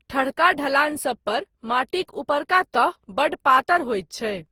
ठढ़का ढलानसबपर माटिक ऊपरका तह बड़ पातर होइत छै।